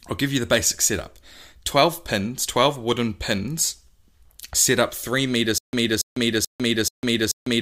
I'll give you the basic setup 12 pins, 12 wooden pins set up three meters